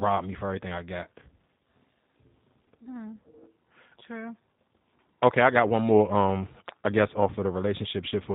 robbed me for everything I got. Mm. True. Okay, I got one more. Um, I guess off of the relationship shit for